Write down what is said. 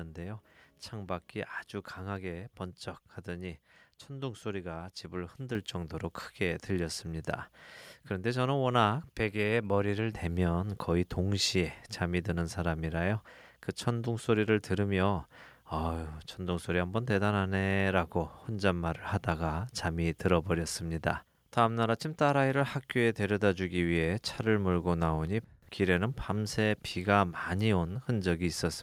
누웠는데요. 창밖이 아주 강하게 번쩍하더니 천둥 소리가 집을 흔들 정도로 크게 들렸습니다. 그런데 저는 워낙 베개에 머리를 대면 거의 동시에 잠이 드는 사람이라요. 그 천둥 소리를 들으며 아유, 천둥 소리 한번 대단하네 라고 혼잣말을 하다가 잠이 들어버렸습니다. 다음날 아침 딸아이를 학교에 데려다 주기 위해 차를 몰고 나오니 길에는 밤새 비가 많이 온 흔적이